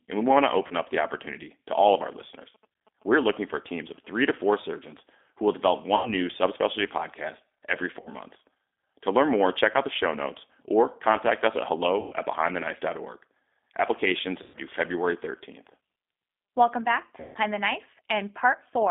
and we want to open up the opportunity to all of our listeners. We're looking for teams of three to four surgeons who will develop one new subspecialty podcast every four months. To learn more, check out the show notes or contact us at hello at behindtheknife.org. Applications due February 13th. Welcome back to Behind the Knife and part four